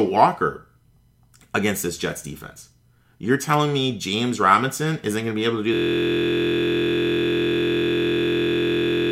Walker against this Jets defense. You're telling me James Robinson isn't going to be able to do